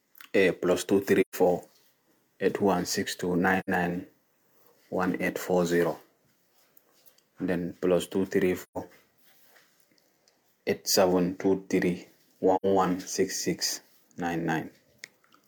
Eeh plus two three four eight one six two nine nine one eight four zero nɗen plus two three four eight seven two three one one six six nine nine